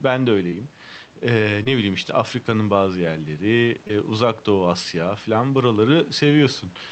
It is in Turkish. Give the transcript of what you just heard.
Ben de öyleyim. E, ne bileyim işte Afrika'nın bazı yerleri, e, Uzak Doğu Asya falan buraları seviyorsun.